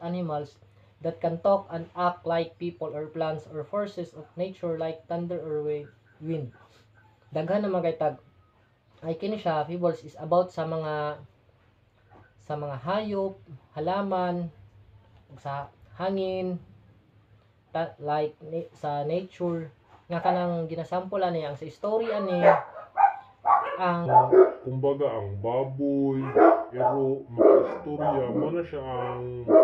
animals that can talk and act like people or plants or forces of nature like thunder or wind. Daghan na tag. Ay kini siya, fables is about sa mga sa mga hayop, halaman, sa hangin, like ni, sa nature nga kanang ginasampulan niya ang sa istorya ni ang kumbaga ang baboy pero makastorya mo na siya ang